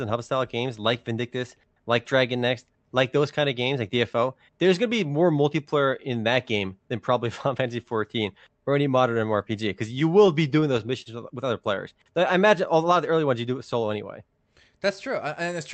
hub style games like Vindictus, like Dragon Nest, like those kind of games, like DFO, there's going to be more multiplayer in that game than probably Final Fantasy 14 or any modern MMORPG because you will be doing those missions with, with other players. I imagine a lot of the early ones you do it solo anyway. That's true, and it's